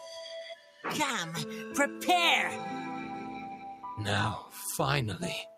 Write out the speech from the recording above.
Come, prepare. Now, finally.